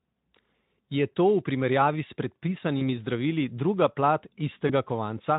Je to v primerjavi s predpisanimi zdravili druga plat istega kovanca?